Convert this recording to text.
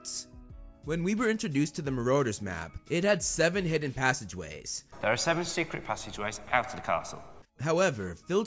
When we were introduced to the Marauders map, it had 7 hidden passageways. There are 7 secret passageways out of the castle. However, Filch